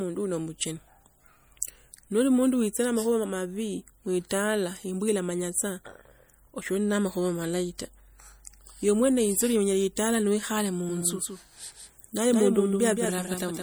mundu no muchin, no lo mundu uichile makhuwa mabili muitala imbwa ila manya sa so ili nende makhuwa malayi e naye. no ili mundu mcheni no ili mundu uichile makhuwa mabili muitala imbwa ila manya sa so ili nende makhuwa malayi ta no